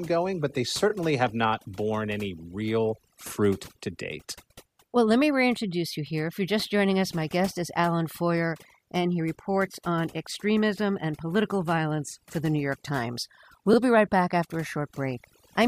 ongoing, but they certainly have not borne any real fruit to date. Well, let me reintroduce you here. If you're just joining us, my guest is Alan Feuer, and he reports on extremism and political violence for the New York Times. We'll be right back after a short break. I'm